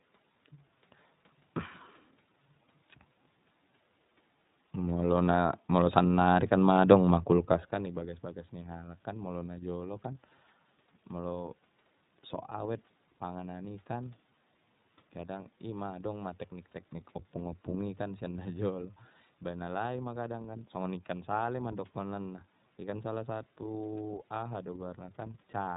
molo na molo sannari kan ma adong ma kulkas kan ibagas bagas ni halak kan molo najolo kan molo so awet panganan i kan kadang ima adong ma teknik teknik oppung oppung i kan sian najolo baen alai ma kadang kan songon ikan sale mandokonan na i kan salah satu aha do goarna kan cara